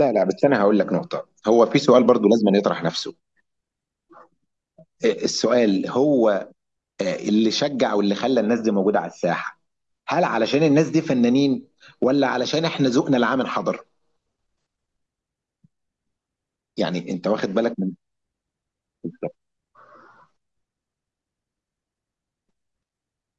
لا بس انا هقول لك نقطه هو في سؤال برضو لازم أن يطرح نفسه إيه السؤال هو آه، اللي شجع واللي خلى الناس دي موجوده على الساحه هل علشان الناس دي فنانين ولا علشان احنا ذوقنا العام انحدر يعني انت واخد بالك من